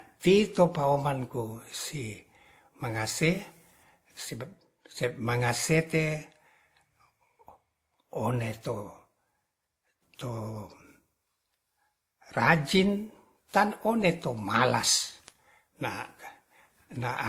tipaoman ku si mangase mangase te one to ro rajid kan one to malas na